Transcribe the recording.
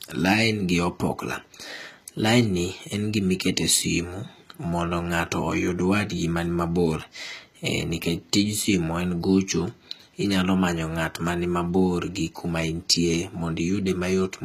Lain gi opokla. Lain ni, en gimiketo e simu, mondo ng'ato oyud wadgi man mabor um nikech tij simu en gocho, inyalo manyo ng'at ma ni mabor gi kuma intie, mondi iyude mayot